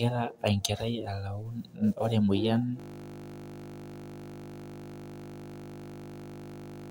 egira enkerai alafu